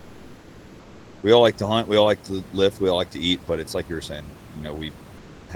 we all like to hunt, we all like to lift, we all like to eat, but it's like you were saying, you know, we